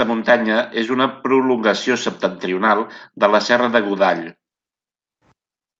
muntanya és una prolongació septentrional de la Serra de Godall.